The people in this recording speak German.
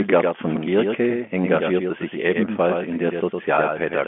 Hildegard von Gierke engagierte sich ebenfalls in der Sozialpädagogik.